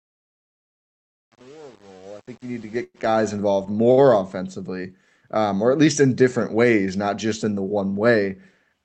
been in Miami with more role. I think you need to get guys involved more offensively, um, or at least in different ways, not just in the one way.